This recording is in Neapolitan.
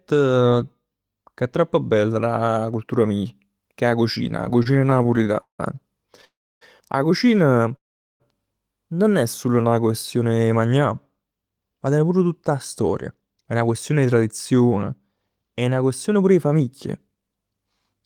che è tropp bell d' 'a cultura mij. Che è 'a cucina, 'a cucina napulitan. 'A cucin nun è sul 'na questione 'e magnà, ma ten pur tutt 'na storia. È 'na questione 'e tradizion, è 'na questione pur 'e famiglia.